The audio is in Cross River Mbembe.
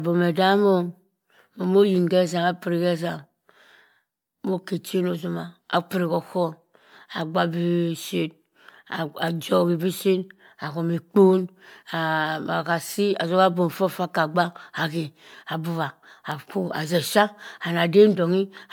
bom edam oh. Momo yin khezam apiri hezam, dimoka echen ozuma. apiri kho oghom. agha bii shit ajohi bishit ahoma ekpon, agha assii azoha bom ffo fa aka gha aghe abuwa. Akwu azeh esha. ada deb ntonghi.